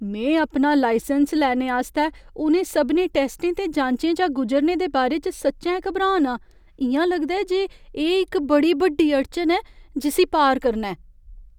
में अपना लाइसैंस लैने आस्तै उ'नें सभनें टैस्टें ते जांचें चा गुजरने दे बारे च सच्चैं घबरा ना आं। इ'यां लगदा ऐ जे एह् इक बड़ी बड्डी अड़चन ऐ जिस्सी पार करना ऐ।